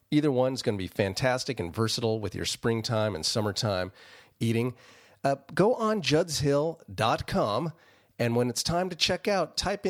Either one's going to be fantastic and versatile with your springtime and summertime eating. Uh, go on juddshill.com and when it's time to check out, type